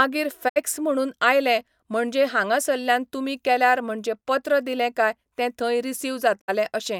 मागीर फॅक्स म्हणून आयलें म्हणजें हांगासरल्यान तुमी केल्यार म्हणजें पत्र दिलें काय तें थंय रिसीव जातालें अशें.